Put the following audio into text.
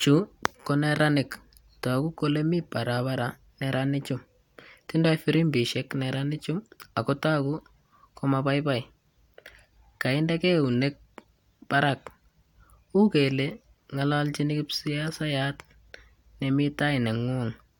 Chu ko neranik. Togu kole mi barabara neranichu. Tindoi pirimbishek ak kotogu ko moboiboi. Kainde keunek barak. Uu kele ng'aloljin kipsiasayat nemi taining'ung'.